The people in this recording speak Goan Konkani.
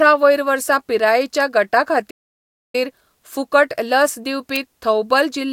वयर वर्सां पिरायेच्या गटा खातीर फुकट लस दिवपी थौबल